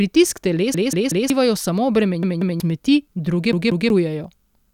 pritisk telesa se odzivajo samo obremenjene vzmeti, druge pa mirujejo.